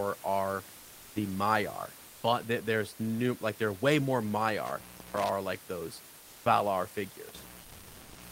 are the Maiar. But there's new like there are way more Maiar are like those Valar figures.